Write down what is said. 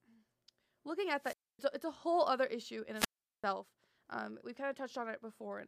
looking at it's a, it's a whole other issue in itself. Um, we've kind of touched on it before in